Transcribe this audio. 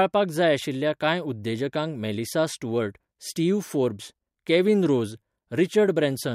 पाळपाक जाय आशिल्ल्या कांय उद्देजकांक Melissa Stuart, Steve Forbes, Kevin Rose, Richard Branson